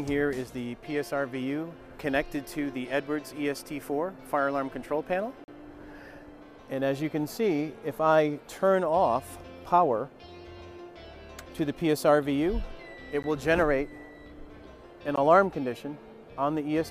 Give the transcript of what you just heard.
here is the PSRVU connected to the Edwards EST4 fire alarm control panel. And as you can see, if I turn off power to the PSRVU, it will generate an alarm condition on the